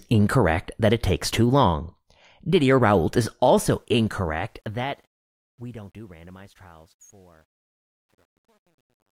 incorrect that it takes too long. Didier Raoult is also incorrect that we don't do randomized trials for hydroxychloroquine because it is